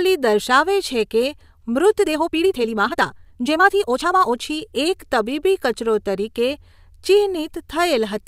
દર્શાવે છે કે મૃતદેહો પીળી થેલીમાં હતા, જેમાંથી ઓછામાં ઓછી એક તબીબી કચરો તરીકે ચિહ્નિત થયેલ